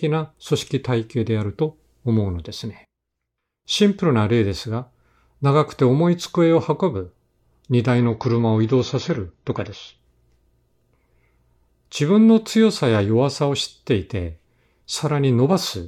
な組織体系であると思うのですね。シンプルな例ですが、長くて重い机を運ぶ、荷台の車を移動させるとかです。自分の強さや弱さを知っていて、さらに伸ばす